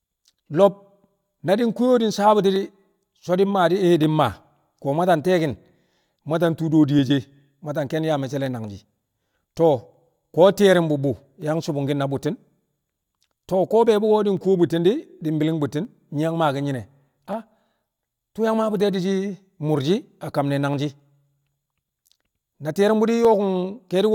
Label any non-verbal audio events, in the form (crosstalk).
lob na diin kowe din sabuti di so din maa dii ii din ma to mwatan te Mwata tuu dewe diye she Mwata ken nangshi ko terinbu yang subunkin na butin (unintelligible) ko bebi ko nko butin di din biling butin nyi yang ma kin nyine tuu ya ma buti e dii shii murshi a kam ne nangji na terinbu din nyokun kedi